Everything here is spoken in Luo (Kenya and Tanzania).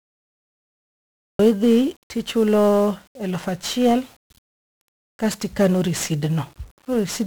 Idhi tichulo elufachiel kastikano risidno. Koro risidno